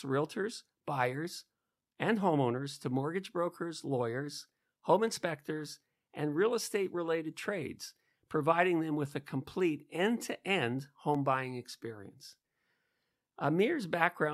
realtors, buyers, and homeowners to mortgage brokers, lawyers, home inspectors, and real estate related trades, providing them with a complete end to end home buying experience. Amir's background